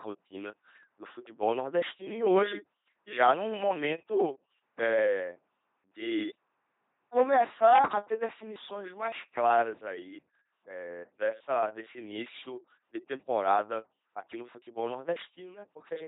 rotina do futebol nordestino. E hoje, já num momento é, de começar a ter definições mais claras aí é, dessa, desse início de temporada aqui no futebol nordestino, né? Porque a gente